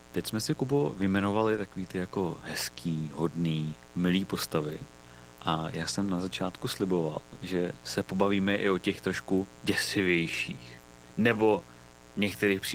Teď jsme si, Kubo, vymenovali takový ty jako hezký, hodný, milý postavy a já jsem na začátku sliboval, že se pobavíme i o těch trošku děsivějších, nebo v některých